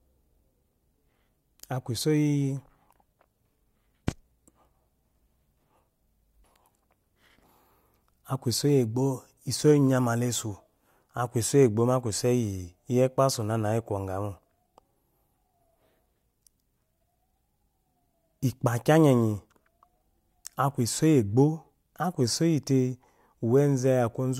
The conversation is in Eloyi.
Aku iso iyi aku iso lyi lyi egbo iso iyi nyama laesu aku iyi egbo, ma aku iso iyi ekpasu nana aku yi kowhgamo, ikpakya nyenyi aku egbo aku iso iyi te uweze uwu